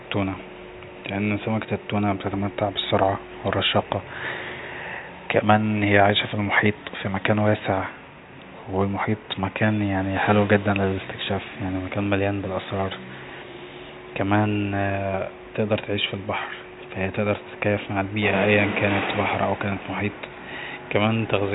التونة لأن سمكة التونة بتتمتع بالسرعة والرشاقة كمان هي عايشة في المحيط مكان واسع والمحيط مكان يعني حلو جدا للاستكشاف يعني مكان مليان بالاسرار كمان تقدر تعيش في البحر ف هي تقدر تتكيف مع البيئة أيا كانت بحر أو محيط كمان